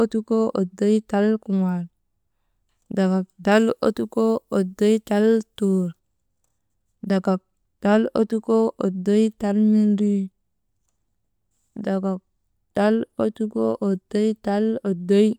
ottukoo oddoy tal kuŋaal, dakak tal ottukoo oddoy tal tuur, dakak tal ottukoo oddoy tal mendrii, dakak tal ottukoo oddoy tal, oddoy,